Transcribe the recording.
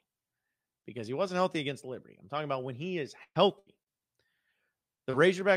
because he wasn't healthy against Liberty, I'm talking about when he is healthy. The Razorbacks